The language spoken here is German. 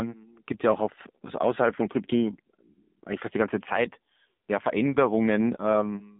ähm, gibt ja auch auf, also außerhalb von Krypto eigentlich fast die ganze Zeit ja, Veränderungen ähm,